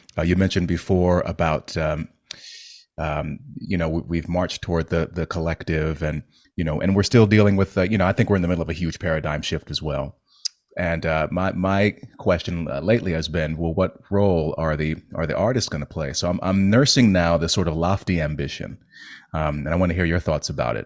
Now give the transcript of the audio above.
uh, you mentioned before about um, um, you know we, have marched toward the the collective, and you know, and we're still dealing with uh, you know I think we're in the middle of a huge paradigm shift as well. And uh, my my question uh, lately has been, well, what role are the are the artists going to play? So I'm I'm nursing now this sort of lofty ambition, um, and I want to hear your thoughts about it